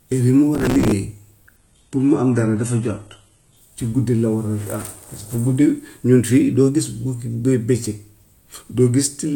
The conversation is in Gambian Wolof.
heure yu mu war a liggéey pour mu am dara dafa jot ci guddi la waroon am parce que guddi ñun fii doo gis bukki bë- bëccëg, doo gis till